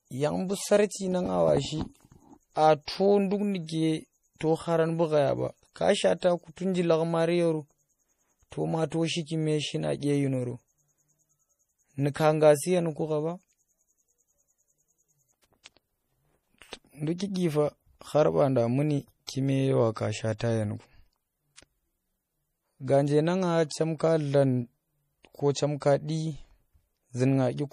yang buu sarchi na nga shi aa to nduk nuke to buu ghaya ba to nji lakh maari yoroto ma to shi kume shina dye dyinoo nuka ngga suyen ku kha ba nduki dyipa khar banda muni kume ganje na nga ko chem ka du zun nga dyi